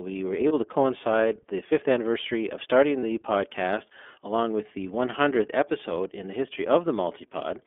we were able to coincide the fifth anniversary of starting the podcast along with the 100th episode in the history of the Multipod